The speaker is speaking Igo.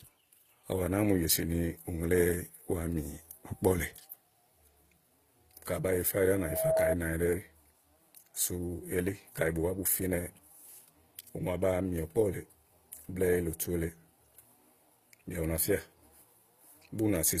awu à nàáa mù jèsì nì ùŋle wàa mì ɔ̀kpɔ̀ lèe ka à bá yìifá à nà yifá ka nànyiɖe ɛɖí sú elí, kayi bùwá bù fínɛwɛ ùŋò aba wa mì ɔ̀kpɔ̀ lèeè blɛ̀ɛ ìlòtu èle bìà bu na fíà bú nà sese